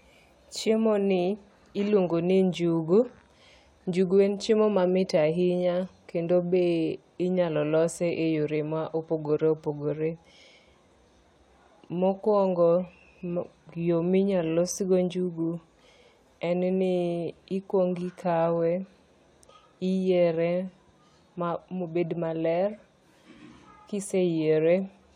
Chiemo ni iluongo ni njugu. Njugu en chiemo mamit ahinya. Kendo be inyalo lose e yore ma opogoore opogore. Mokwongo, yo minyal losgo njugu en ni ikwong ikawe, iyiere mobed maler. Kiseyiere,